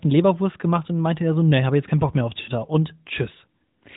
Leberwurst gemacht und meinte er so, nee, habe jetzt keinen Bock mehr auf Twitter und tschüss.